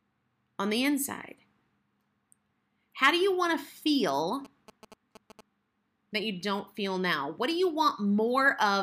on the inside. How do you want to feel that you don't feel now? What do you want more of